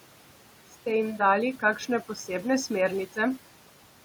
Ste jim dali kakšne posebne smernice?